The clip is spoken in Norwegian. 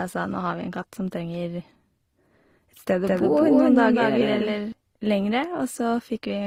og sa nå har vi en katt som trenger et sted å bo i noen dager eller lengre, og så fikk vi